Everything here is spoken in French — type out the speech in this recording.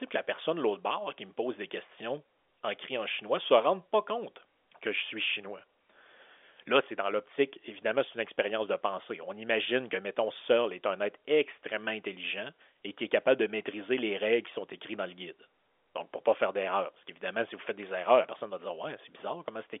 que la personne de l'autre bord qui me pose des questions en criant chinois ne se rende pas compte que je suis chinois. Là, c'est dans l'optique, évidemment, c'est une expérience de pensée. On imagine que, mettons, seul est un être extrêmement intelligent et qui est capable de maîtriser les règles qui sont écrites dans le guide. Donc, pour ne pas faire d'erreur. Parce qu'évidemment, si vous faites des erreurs, la personne va dire Ouais, c'est bizarre comment c'est